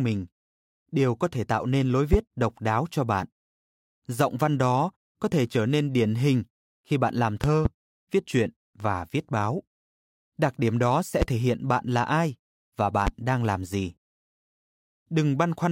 mình, điều có thể tạo nên lối viết độc đáo cho bạn. Giọng văn đó có thể trở nên điển hình khi bạn làm thơ, viết truyện và viết báo. Đặc điểm đó sẽ thể hiện bạn là ai và bạn đang làm gì. Đừng băn khoăn